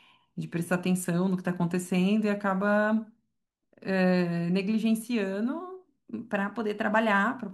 de prestar atenção no que está acontecendo e acaba eh, negligenciando para poder trabalhar, para